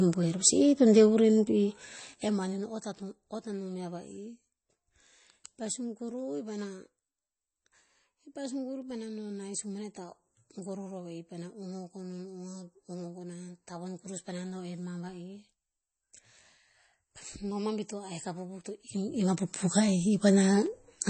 buer. Pa sue, "ee to deh vuren pih. E mang ot antoen ot a nom ya va'i. Pa su kuru vana- pa su kuru vana no nas me ta goror a oe pana u ho kono unahan ko unahan, tavan kurus pa nano er ma va'ih. noman bito aeh e kavovo to inu, inu a pukpuk ai'i panahan